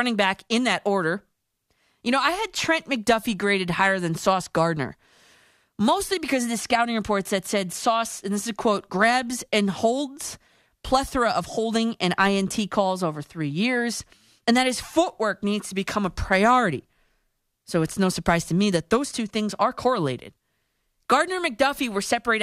back in that order. You know, I had Trent McDuffie graded higher than Sauce Gardner mostly because of the scouting reports that said Sauce, and this is a quote, grabs and holds plethora of holding and INT calls over three years, and that his footwork needs to become a priority. So it's no surprise to me that those two things are correlated. Gardner and McDuffie were separated